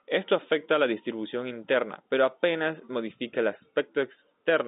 Esto afecta a la distribución interna pero apenas modifica el aspecto externo